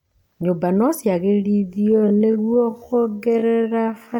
Nyũmba no ciagĩrithio nĩguo kuongerera